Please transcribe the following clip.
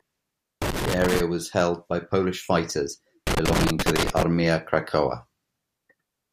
The area was held by Polish fighters belonging to the "Armia Krajowa".